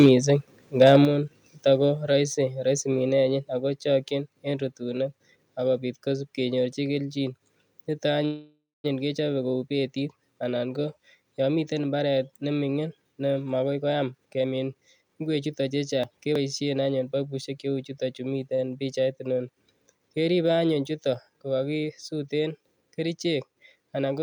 mising ngamun raisi minenyin ago chokyin en rutunet agopit kisip kenyorchi keljin. Nito anyun kechobe ku betit anan ngo yomiten imbaret nemingin ne magoi koyam kemin ingwechuto che chang keboisien anyun paipusiek cheu choto che miten eng pichait inoni. Keribe anyun chuto kokakisuten kerichek anan ko